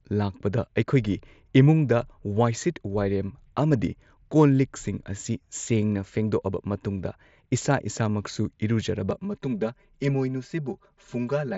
ꯂꯥꯛꯄꯗ ꯑꯩꯈꯣꯏꯒꯤ ꯏꯃꯨꯡꯗ ꯋꯥꯏꯁꯤꯠ ꯋꯥꯏꯔꯦꯝ ꯑꯃꯗꯤ ꯀꯣꯜ ꯂꯤꯛꯁꯤꯡ ꯑꯁꯤ ꯁꯦꯡꯅ ꯐꯦꯡꯗꯣꯛꯑꯕ ꯃꯇꯨꯡꯗ ꯏꯁꯥ ꯏꯁꯥꯃꯛꯁꯨ ꯏꯔꯨꯖꯔꯕ ꯃꯇꯨꯡꯗ ꯏꯃꯣꯏꯅꯨꯁꯤꯕꯨ ꯐꯨꯡꯒꯥ